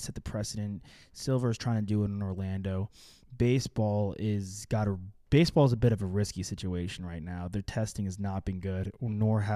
set the precedent. Silver is trying to do it in Orlando. Baseball is got to baseball is a bit of a risky situation right now. Their testing has not been good, nor ha-